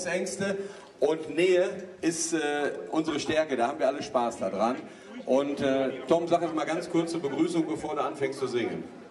Berührungsängste und Nähe ist äh, unsere Stärke. Da haben wir alle Spaß daran. Und äh, Tom, sag jetzt mal ganz kurz zur Begrüßung, bevor du anfängst zu singen.